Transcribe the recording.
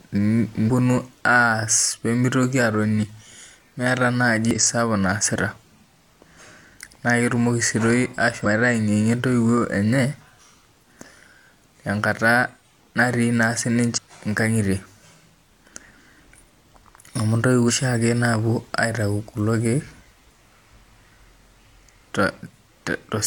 teneponu aas meeta naj sapuk naasita naketumoki toi ashomoito aengiengie ntoiwuo enye tenkata natii nkangitie amu intoiwuo oshiake naponu aitau irkiek